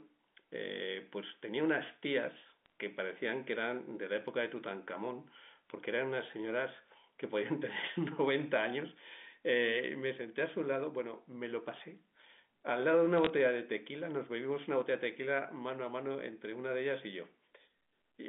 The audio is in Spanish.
eh, pues tenía unas tías que parecían que eran de la época de Tutankamón, porque eran unas señoras que podían tener 90 años. Eh, me senté a su lado, bueno, me lo pasé al lado de una botella de tequila, nos bebimos una botella de tequila mano a mano entre una de ellas y yo.